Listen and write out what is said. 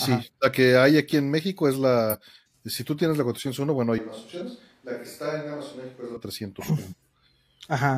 sí. La que hay aquí en México es la. Si tú tienes la 401, bueno, hay más opciones. La que está en Amazon México es la 301. Ajá,